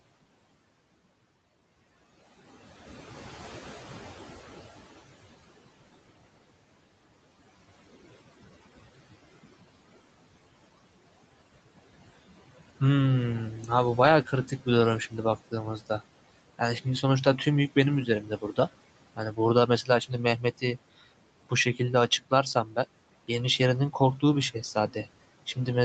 Hmm, ha bu bayağı kritik bir durum şimdi baktığımızda. Yani şimdi sonuçta tüm yük benim üzerimde burada. Hani burada mesela şimdi Mehmet'i Bu şekilde açıklarsam ben Yenişehir'in korktuğu bir şehzade. Şimdi